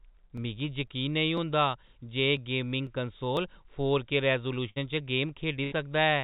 मिगी जकीन नेईं होंदा जे एह् gaming console four K resolution च गेम खेढी सकदा ऐ।